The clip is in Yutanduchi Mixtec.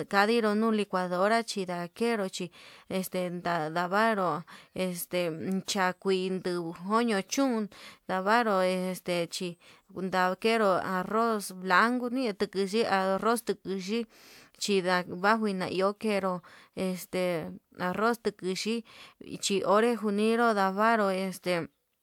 kandiro nuu licuadora chi ndakero chí este ndadavaru este ch'a kuii koño chun ndavaro este kundau kenru arroz lankuni arroz tukuñi ndajuajo na iho kenro este arroz tuku yii ichi onre njuñinru ndavaru este